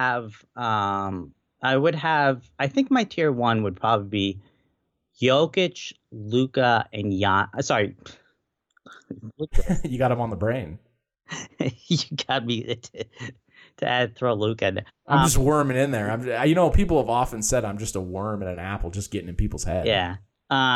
have um I would have I think my tier one would probably be Jokic, Luka, and Jan. Sorry, you got him on the brain. you got me to, to add throw Luke in. Um, I'm just worming in there. I'm, you know, people have often said I'm just a worm in an apple, just getting in people's head. Yeah. Uh,